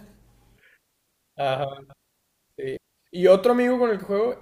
Ajá. Sí. Y otro amigo con el que juego,